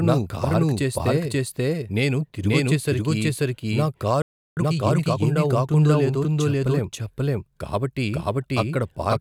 నా కారును పార్క్ చేస్తే నేను తిరిగొచ్చేసరికి నా కారుకి ఏమి కాకుండా ఉంటుందో లేదో చెప్పలేం కాబట్టి అక్కడ పార్క్